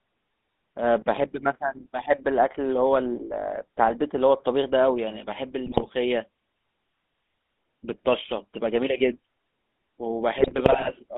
أه بحب مثلا بحب الاكل اللي هو ال- آه، بتاع البيت اللي هو الطبيخ ده قوي يعني بحب الملوخية بالطشة بتبقى جميلة جدا وبحب بقى ال-